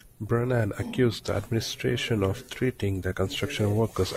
Brennan accused the administration of treating the construction workers